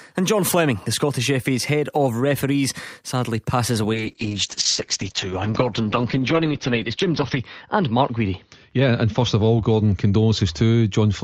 And John Fleming, the Scottish FA's head of referees, sadly passes away aged 62. I'm Gordon Duncan. Joining me tonight is Jim Duffy and Mark Guidi. Yeah, and first of all, Gordon, condolences to John